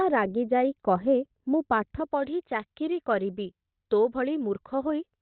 ରାଗିଯାଇ କହେ, ମୁଁ ପାଠପଢ଼ି ଚାକିରି କରିବି, ତୋ ଭଳି ମୂର୍ଖ ହୋଇ